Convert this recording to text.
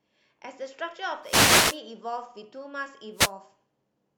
as the structure of the economy evolve we too must evolve